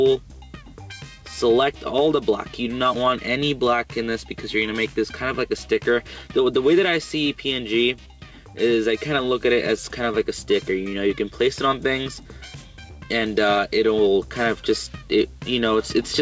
tool select all the black. You do not want any black in this because you're gonna make this kind of like a sticker. The, the way that I see PNG is I kind of look at it as kind of like a sticker. You know, you can place it on things and uh, it'll kind of just, it, you know, it's, it's